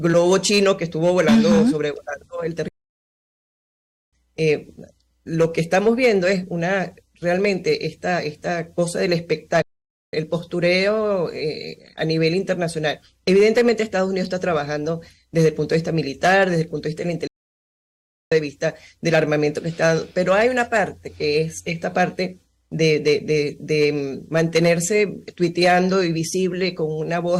globo chino que estuvo volando, sobre el territorio Eh, lo que estamos viendo es una realmente esta, esta cosa del espectáculo, el, postureo eh, a nivel internacional. Evidentemente Estados Unidos está trabajando desde el punto de vista militar, desde el punto de vista de la de vista del armamento que está dando. Pero hay una parte que es esta parte de, de, de, de mantenerse tuiteando y visible con una voz